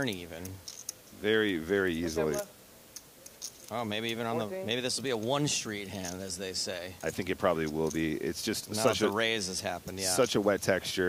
even. Very, very easily. Oh, maybe even on the maybe this will be a one street hand, as they say. I think it probably will be. It's just now such a raise has happened. Yeah, such a wet texture.